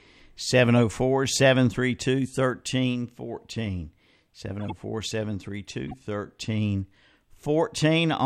704-732-1314. 704-732-1314